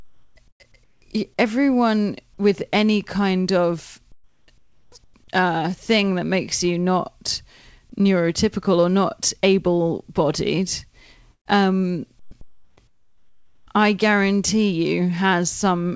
everyone with any kind of uh, thing that makes you not neurotypical or not able bodied um, I guarantee you, has some